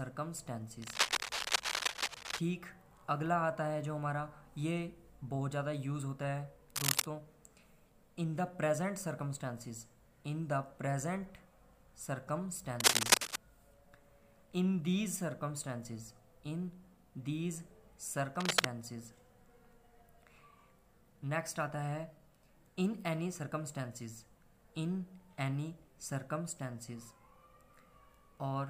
circumstances ठीक अगला आता है जो हमारा ये बहुत ज़्यादा यूज़ होता है दोस्तों in the present circumstances in the present circumstances in these circumstances in these circumstances next aata hai in any circumstances in any circumstances और